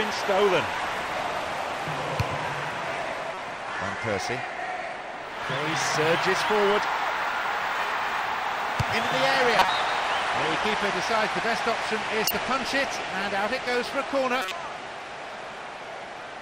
been stolen. Van Persie. Oh, he surges forward. Into the area. The keeper decides the best option is to punch it, and out it goes for a corner.